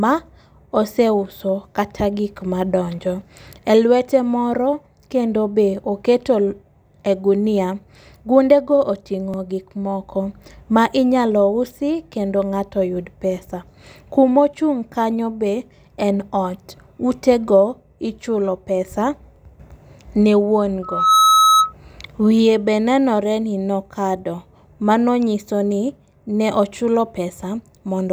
ma oseuso kata gik madonjo . E lwete moro kendo be oketo e gunia, gunde go oting'o gik moko ma inyalo usi kendo ng'ato yud pesa .Kumochung' kanyo be ne ot utego ichulo pesa ne wuon go . Wiye be nenore ni nokado mano nyiso ni ne ochulo pesa mondo